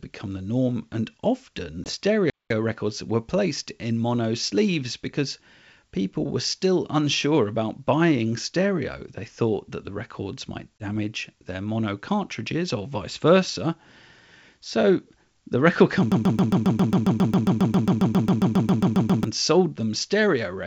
become the norm, and often stereo records were placed in mono sleeves because people were still unsure about buying stereo. They thought that the records might damage their mono cartridges or vice versa. So the record companies and sold them stereo